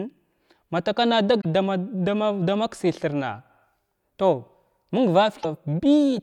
mbatalava anadagat dama dama damaksi thirna tow məng vavaki bu biita